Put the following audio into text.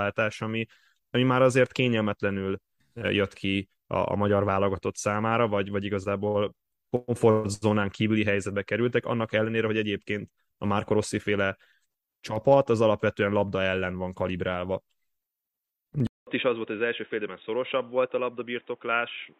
ami, ami már azért kényelmetlenül eh, jött ki a, a magyar válogatott számára, vagy, vagy igazából komfortzónán kívüli helyzetbe kerültek, annak ellenére, hogy egyébként a Marco Rossi féle csapat az alapvetően labda ellen van kalibrálva. Ugye ott is az volt, hogy az első fél szorosabb volt a labda birtoklás